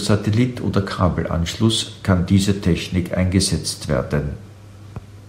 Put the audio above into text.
Satellit oder Kabelanschluss kann diese Technik eingesetzt werden.